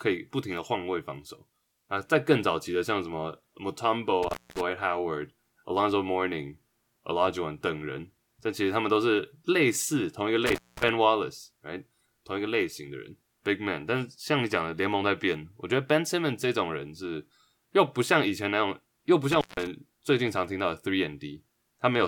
可以不停的换位防守啊，在更早期的像什么 Motombo ，Dwight Howard，Alonzo Mourning，Alonzo 等人，但其实他们都是类似同一个类，Ben Wallace，right，同一个类型的人，big man。但是像你讲的，联盟在变，我觉得 Ben Simmons 这种人是又不像以前那种，又不们最近常听到的 three and D，他没有